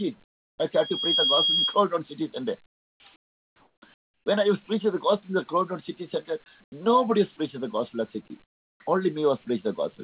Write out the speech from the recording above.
I started to preach the gospel in cities, City Center. When I was preaching the gospel in the cities, City Center, nobody was preaching the gospel at city. Only me was preaching the gospel.